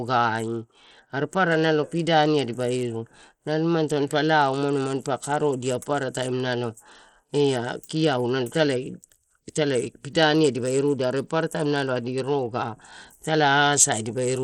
in. Parapara naloko pidame dipa eivo. Manman tonpala manman pakaro dieu parataim nalo iea kiau man talaei, i talaei pidadiam ea roga ea parataim nalo di roga, talahahasait